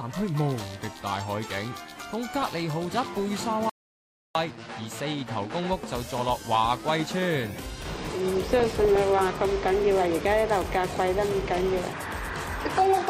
南区无敌大海景，同隔篱豪宅贝沙湾挥，而四头公屋就坐落华贵村。唔相信佢话，咁紧要啊！而家呢楼价贵得咁紧要啊！公屋都